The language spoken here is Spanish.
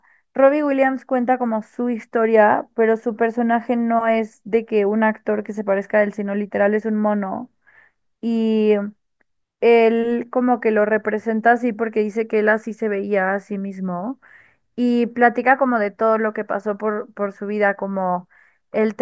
Robbie Williams cuenta como su historia, pero su personaje no es de que un actor que se parezca a él, sino literal es un mono. Y él como que lo representa así porque dice que él así se veía a sí mismo. y platica como de todo lo que pasó por, por su vida, como el